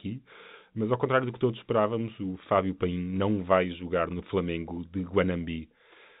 aqui, mas ao contrário do que todos esperávamos, o Fábio Paim não vai jogar no Flamengo de Guanambi.